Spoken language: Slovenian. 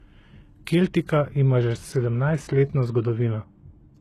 Keltika ima že sedemnajstletno zgodovino.